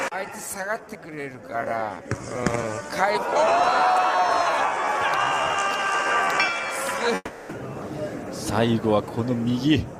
相手下がってくれるから、うん、最後はこの右